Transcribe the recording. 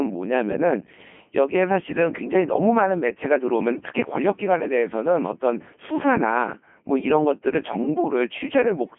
뭐냐면은 여기에 사실은 굉장히 너무 많은 매체가 들어오면 특히 권력기관에 대해서는 어떤 수사나 뭐 이런 것들을 정보를 취재를